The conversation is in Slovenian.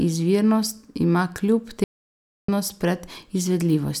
izvirnost ima kljub prednost pred izvedljivostjo.